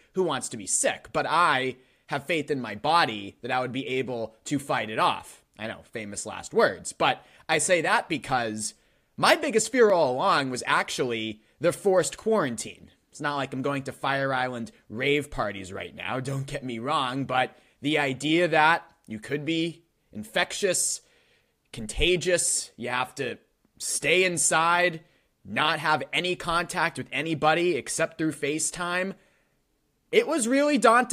Who wants to be sick? But I have faith in my body that I would be able to fight it off. I know, famous last words. But I say that because my biggest fear all along was actually the forced quarantine. It's not like I'm going to Fire Island rave parties right now, don't get me wrong, but the idea that you could be infectious, contagious, you have to stay inside, not have any contact with anybody except through FaceTime. It was really daunting.